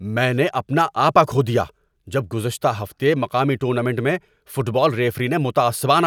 میں نے اپنا آپا کھو دیا جب گزشتہ ہفتے مقامی ٹورنامنٹ میں فٹ بال ریفری نے متعصبانہ